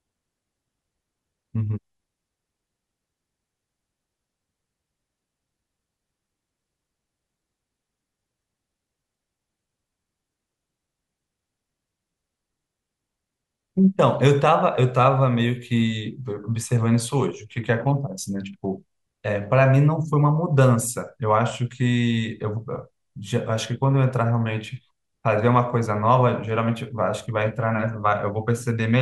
Uhum. Então, eu tava, eu tava meio que observando isso hoje. O que que acontece, né? Tipo, é, para mim não foi uma mudança. Eu acho que eu já- acho que quando eu entrar realmente fazer uma coisa nova, geralmente eu acho que vai entrar, né? vai- eu vou perceber